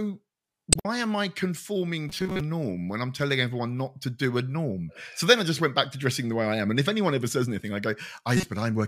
So why am I conforming to a norm when I'm telling everyone not to do a norm? So then I just went back to dressing the way I am. And if anyone ever says anything, I go, I yes, but I'm